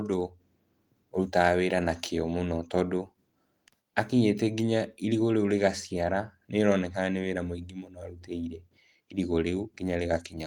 mũndũ ũrutaga wĩra na kĩo mũno, tondũ akinyĩte nginya irigũ rĩu rĩgaciara nĩaroneka nĩ wĩra mũingĩ mũno arutĩire irigũ rĩu nginya rĩgakinya